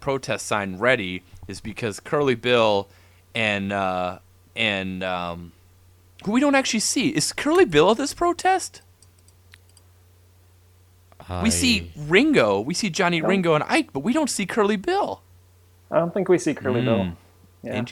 protest sign ready is because Curly Bill and uh, and um, who we don't actually see is Curly Bill at this protest. I... We see Ringo, we see Johnny oh. Ringo and Ike, but we don't see Curly Bill. I don't think we see Curly mm. Bill. Hmm. Yeah. And